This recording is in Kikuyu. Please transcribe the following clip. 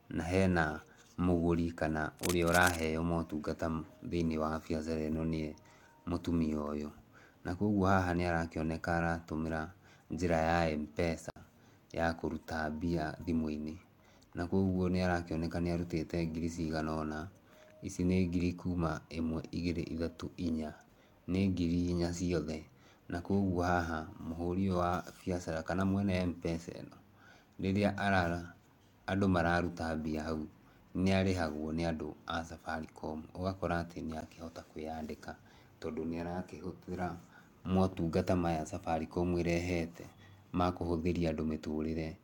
na hena mũgũri kana ũrĩa ũraheeo motungata thĩiniĩ wa biacara ĩno nĩe mũtumia ũyũ. Na kũguo haha nĩ arakĩonaka aratũmĩra njĩra ya M-Pesa ya kũruta mbia thimũ-inĩ. Na kũguo nĩ arakĩoneka nĩ arutĩte ngiri cigana ũna. Ici nĩ ngiri kuuma ĩmwe, igĩrĩ, ithatũ, inya. Nĩ ngiri inya ciothe. Na kũguo haha, mũhũri ũyũ wa biacara, kana mwena M-Pesa ĩno, rĩrĩa andũ mararuta mbia hau, nĩ arĩhagwo nĩ andũ a Safaricom. Ũgakora atĩ nĩ akĩhota kwĩyandĩka, tondũ nĩ arakĩhũthĩra motungata maya Safaricom ĩrehete, ma kũhũthĩria andũ mĩtũrĩre.